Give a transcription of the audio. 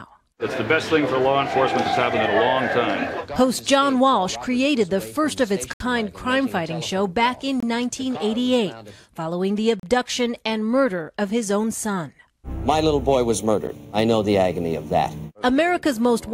It's the best thing for law enforcement that's happened in a long time. Host John Walsh created the first of its kind crime fighting show back in 1988, following the abduction and murder of his own son. My little boy was murdered. I know the agony of that. America's Most